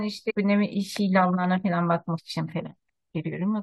işte önemli iş ilanlarına falan bakmak için falan giriyorum.